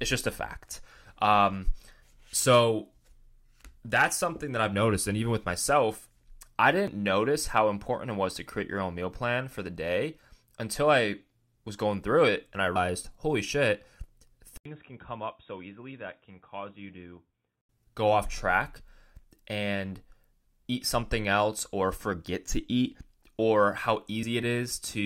It's just a fact. Um, so that's something that I've noticed. And even with myself, I didn't notice how important it was to create your own meal plan for the day until I was going through it and I realized, holy shit, things can come up so easily that can cause you to go off track and eat something else or forget to eat or how easy it is